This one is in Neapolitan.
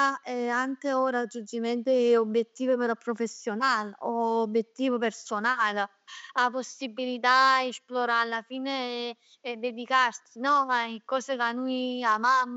e anche 'o raggiungimento e obiettivi professionali, obiettivi personal, 'a possibilità 'e esplorà alla fine e dedicarsi no? 'E cos ca nuje amamm,